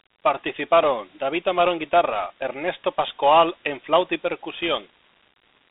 Participaron: David Amaro en guitarra, Hermeto Pascoal en flauta y percusión.